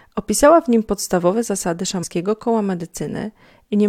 Opisała w nim podstawowe zasady szamańskiego koła medycyny i nie